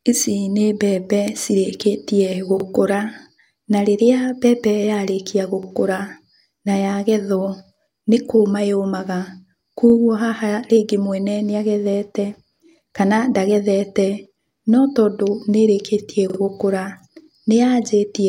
Ici nĩ mbembe cirĩkĩtie gũkũra, na rĩrĩa mbembe yarĩkia gũkũra na yagethwo nĩ kũma yũmaga. Kuoguo haha rĩngĩ mwene nĩagethete kana ndagethete no tondũ nĩĩrĩĩtie gũkũra nĩyanjĩtie